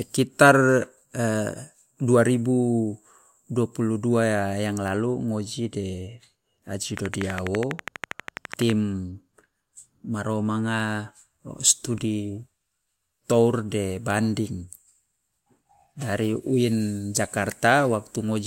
Sekitar dua ribu dua puluh dua yang lalu ngoji de aji dodiawo tim ma romanga study tour de banding dari uin jakarta waktu ngoji